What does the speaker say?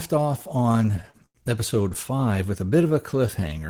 off on episode five with a bit of a cliffhanger.